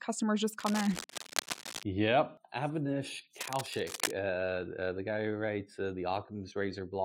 customers just come in. Yep, Avinash Kaushik, uh, uh, the guy who writes uh, the Occam's Razor